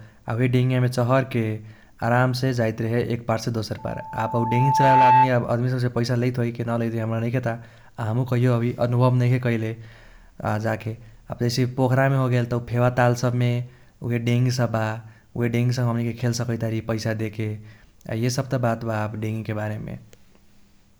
आ उइहे देंगीयामे चहरके आरामसे जाइत रहे एक पारसे दोसर पार । आब हौ देंगी चलाएबाला अदमीया अदमी सबसे पैसा बलेइत होइ कि नलेइत होइ हम्रा नैखे थाह । आ हमहू कहियो अभी अनुभव नैखे कैले जाके। आब जैसे पोखरामे होगेल त उ फेवा ताल सबमे उइहे देंगी सब बा । उइहे देंगी सब हमनीके खेल सकैतारी पैसा देके । आ इहेसब त बात बा आब देंगीके बारेमे ।